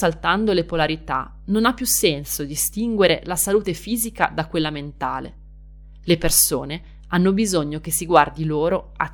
saltando le polarità, non ha più senso distinguere la salute fisica da quella mentale. Le persone hanno bisogno che si guardi loro a